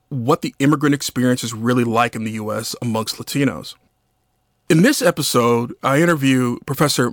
what the immigrant experience is really like in the U.S. amongst Latinos. In this episode, I interview Professor